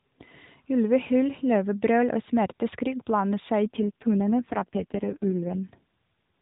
Ulvehyl , løvebrøl og smerteskrik blandet seg til tonene fra "Peter og Ulven".